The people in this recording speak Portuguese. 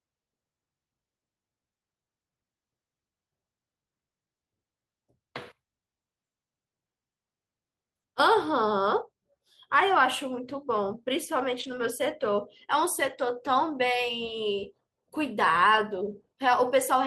Aham. Aí eu acho muito bom, principalmente no meu setor. É um setor tão bem cuidado. Re- O pessoal